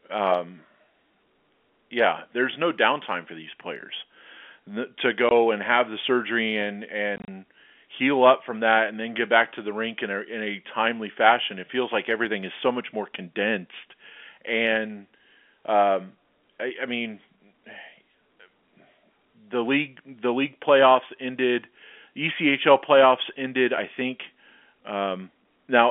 uh, um, yeah, there's no downtime for these players to go and have the surgery and and heal up from that and then get back to the rink in a in a timely fashion. It feels like everything is so much more condensed, and um, I, I mean, the league the league playoffs ended ECHL playoffs ended, I think. Um, now,